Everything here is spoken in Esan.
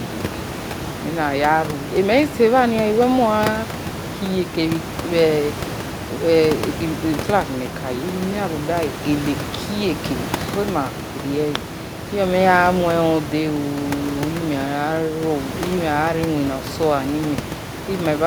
meghise bha nia ena we mon yan rumhudale kiyeke bhi e class nimen kaye sema riele, irimhen gha lue de ooo, ona doh wanre iyi-mhen gha ri-iwina osowa ni men,